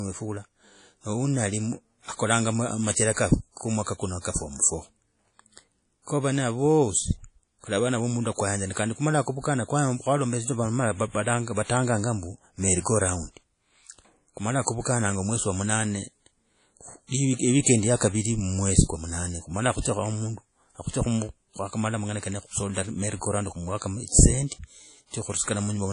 muchela ko mwako kune ka form four ko avana ava uoso kalawa omundu wo kuhenza kandi kumala kuvukana khwaromba eshindu sha vataganga ombu merry go round kumola kuvukananga mwezi kwa munane. Weekend ya kaviri mu mwezi kwa munane kumala kuzya womunde nokuzya khwakamala mangana korako merry go round. Kiniwokoma dzisendi dzyo kusikala munyumba